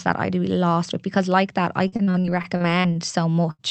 that I'd be lost with because like that, I can only recommend so much.